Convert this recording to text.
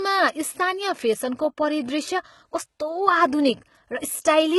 स्थानीय फेसनको परिदृश्य कस्तो आधुनिक र स्टाइलिस